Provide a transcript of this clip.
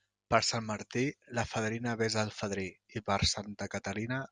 Per Sant Martí, la fadrina besa al fadrí, i per Santa Caterina